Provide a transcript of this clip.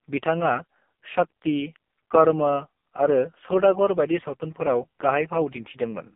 बिथाङा 'शक्ति', 'कर्म' आरो 'सौदागर' बायदि सावथुनफोराव गाहाय फाव दिन्थिदोंमोन।